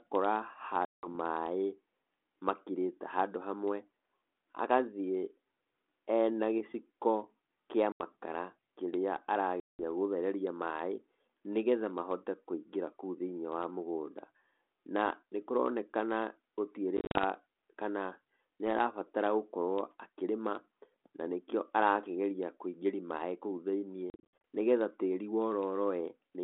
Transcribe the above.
agakora handũ maĩ makirĩte handũ hamwe, agathiĩ ena gĩciko kĩa makara kĩrĩa arageria gũthereria maĩ, nĩgetha mahote kũingĩra kũu thĩiniĩ wa mũgũnda, na nĩ kũroneka gũtiĩrĩga kana nĩ arabatara gũkorwo akĩrĩma na nĩkĩo arageria kũingĩria maĩ kũu thĩiniĩ, nĩgetha tĩri wororoe